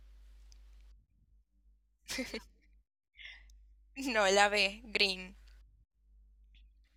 No, la B. Green.